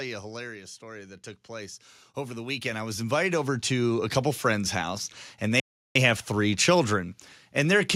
you a hilarious story that took place over the weekend. I was invited over to a couple friends' house, and they have three children, and their